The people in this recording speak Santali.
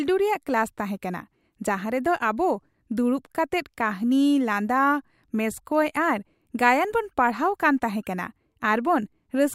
ᱨᱮᱭᱟᱜ ᱠᱞᱟᱥ ᱛᱟᱦᱮᱸᱠᱟᱱᱟ ᱡᱟᱦᱟ ᱨᱮᱫᱚ ᱟᱵᱩ ᱫᱩᱲᱩᱵ ᱠᱟᱛᱮᱫ ᱠᱟᱹᱦᱱᱤ, ᱞᱟᱸᱫᱟ ᱢᱮᱥᱠᱚᱡ ᱟᱨ ᱜᱟᱭᱟᱱ ᱵᱚᱱ ᱯᱟᱲᱦᱟᱣ ᱠᱟᱱ ᱛᱟᱦᱮᱠᱟᱱᱟ ᱟᱨ ᱵᱚᱱ ᱨᱟᱹᱥᱠᱟᱹ